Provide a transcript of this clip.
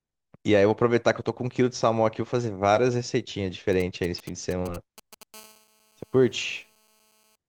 E aí eu vou aproveitar que eu tô com um quilo de salmão aqui, vou fazer várias receitinhas diferentes aí nesse fim de semana. Você curte?